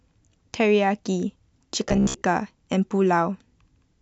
Teriyaki Chicken Tikka and Pulao